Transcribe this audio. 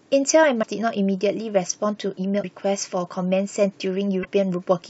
Intel and did not immediately respond to emailed requests for comment sent during European working